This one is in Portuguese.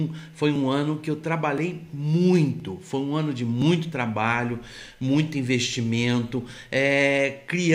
foi um ano que eu trabalhei muito. Foi um ano de muito trabalho, muito investimento, é,